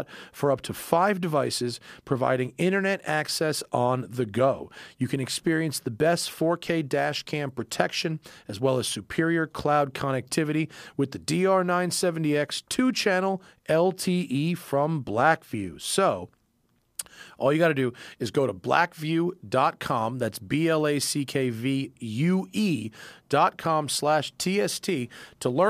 for up to five devices, providing internet access on the go. You can experience the best 4K dash cam protection as well as superior cloud connectivity with the DR970X two channel LTE from BlackVue. So, all you got to do is go to blackvue.com. That's B L A C K V U E dot com slash TST to learn